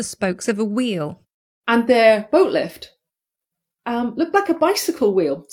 spokes of a wheel. And their boat lift um, looked like a bicycle wheel.